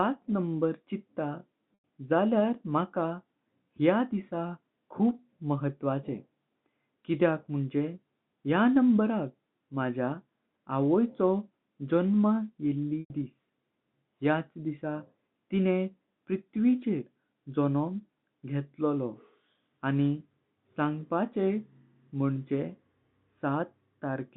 सात नंबर चिट्टा जल्यार माका ह्या दिसा खूप महत्वाचेम किद्याक मुणचें ह्या। नंबराक मझ्या आवोईचो जन्मन येळी दिस ह्याच दिसा। तिणे पृथ्वीचेर जन्म घेतलो लो आनी सांगपाचे मोंचे सात्तर्केर